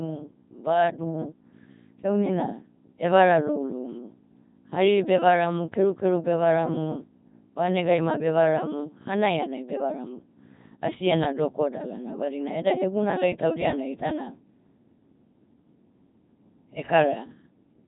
badu, heuni na, evara louloumu. Hari bevaramu kerukeru bevaramu, vanegai ma bevaramu hanai hanai bevaramu. Asi ena doko dalana badina eda hegunalai taudia na itana, ekara,